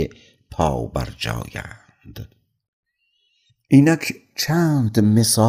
پا بر جایند اینک چند مثال